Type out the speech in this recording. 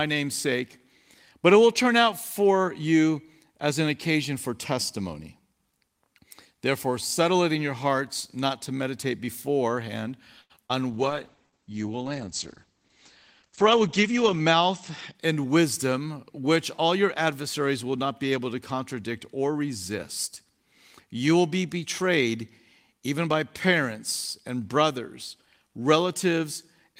name's sake, but it will turn out for you as an occasion for testimony. Therefore, settle it in your hearts not to meditate beforehand on what you will answer. For I will give you a mouth and wisdom which all your adversaries will not be able to contradict or resist. You will be betrayed even by parents and brothers, relatives